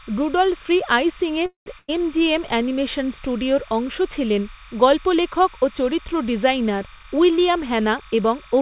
Rudolf আইসিঙের MGM animation স্টুডিওর অংশ ছিলেন গল্পলেখক ও চরিত্র ডিজাইনার উইলিয়াম হ্যানা এবং